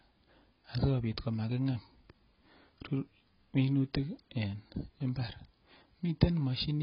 asikopit komakingem rur minutik en imbar miten moshinishek